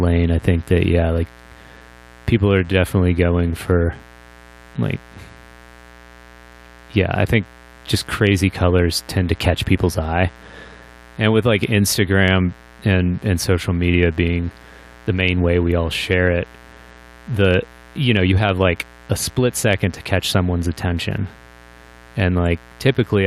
lane, I think that yeah, like people are definitely going for like yeah, I think just crazy colors tend to catch people's eye. And with like Instagram and and social media being the main way we all share it, the you know, you have like a split second to catch someone's attention. And like typically,